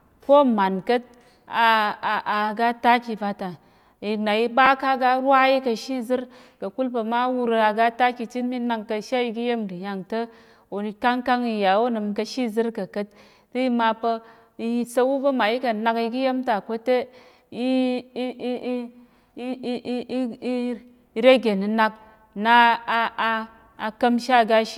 te mman ka̱t aga taki vata nna iɓa kaga rwa kishizir ka̱kulpa̱ mawur aga taki chit minag ka̱shi gi yermi yangta̱ ikangkang iya onim kashizir koka̱t timapa̱ isawuva̱ mayi ka̱n nag ogiyemta ko te irege na̱nak na akamshi aga